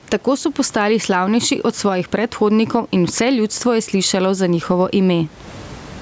Tako so postali slavnejši od svojih predhodnikov in vse ljudstvo je slišalo za njihovo ime.